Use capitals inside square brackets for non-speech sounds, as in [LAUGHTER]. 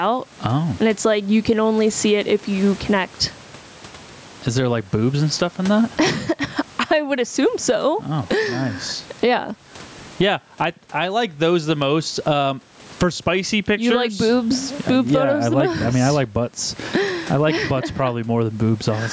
out. Oh. And it's like you can only see it if you connect is there like boobs and stuff in that? [LAUGHS] I would assume so. Oh, nice. [LAUGHS] yeah. Yeah, I I like those the most. Um, for spicy pictures, you like boobs, uh, boob uh, yeah, photos. I like. Most? I mean, I like butts. I like [LAUGHS] butts probably more than boobs. Honestly,